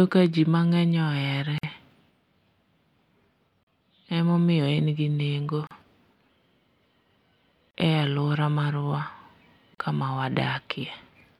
ka ji mang'eny ohere, emomiyo en gi nengo e alwora marwa kama wadakie.